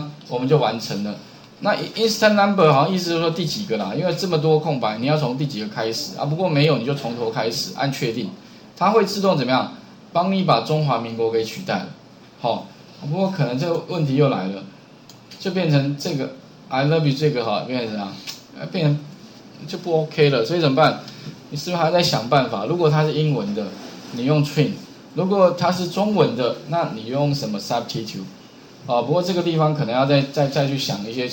我们就完成了。那 instant number 好像意思是说第几个啦，因为这么多空白，你要从第几个开始啊？不过没有你就从头开始，按确定，它会自动怎么样，帮你把中华民国给取代了。好，不过可能这问题又来了，就变成这个 I love you 这个好变成啊，变成就不 OK 了，所以怎么办？你是不是还在想办法？如果它是英文的，你用 t r i n 如果它是中文的，那你用什么 substitute？啊，不过这个地方可能要再再再去想一些